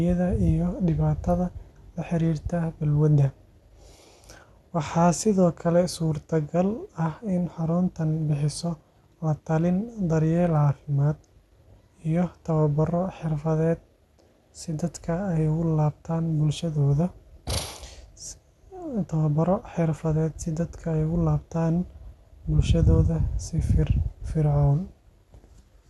iyo dhibaatada la xiriirta balwadda. Waxaa sidoo kale suurtagal ah in xaruntani bixiso la-talin, daryeel caafimaad, iyo tababaro xirfadeed si dadka ay ugu laabtaan bulshadooda si firfircoon.